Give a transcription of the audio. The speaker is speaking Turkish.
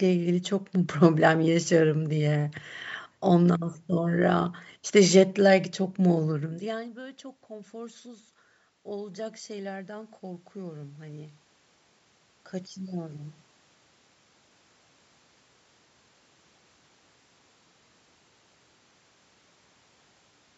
ilgili çok mu problem yaşarım diye. Ondan sonra işte jet lag çok mu olurum diye. Yani böyle çok konforsuz olacak şeylerden korkuyorum hani. Kaçınıyorum.